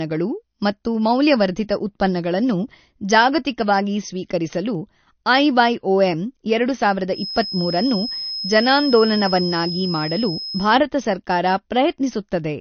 ಮತ್ತು ಮೌಲ್ಯವರ್ಧಿತ ಉತ್ಪನ್ನಗಳನ್ನು ಜಾಗತಿಕವಾಗಿ ಸ್ವೀಕರಿಸಲು ಐವೈಒಎಂ ೨೦೨೩ ಅನ್ನು ಜನಾಂದೋಲನವನ್ನಾಗಿ ಮಾಡಲು ಭಾರತ ಸರ್ಕಾರ ಪ್ರಯತ್ನಿಸುತ್ತದೆ.